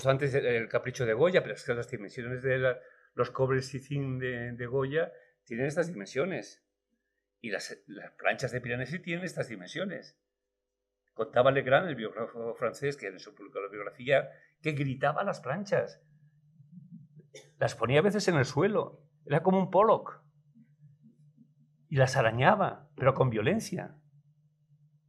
puesto antes el capricho de Goya, pero es las dimensiones de los cobres y zinc de, Goya tienen estas dimensiones. Y las, planchas de Piranesi tienen estas dimensiones. Contaba Legrand, el biógrafo francés, que en su biografía, que gritaba las planchas. Las ponía a veces en el suelo. Era como un Pollock. Y las arañaba, pero con violencia.